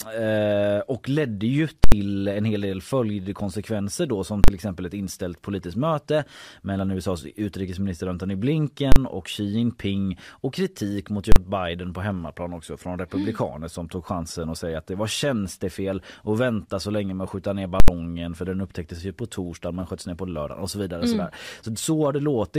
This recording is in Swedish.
eh, och ledde ju till en hel del följdkonsekvenser då som till exempel ett inställt politiskt möte mellan USAs utrikesminister Antony Blinken och Xi Jinping och kritik mot Joe Biden på hemmaplan också från republikaner mm. som tog chansen och säga att det var tjänstefel och vänta så länge med att skjuta ner ballongen för den upptäcktes ju på torsdag men sköts ner på lördag och så vidare. Mm. Så, så har det låtit.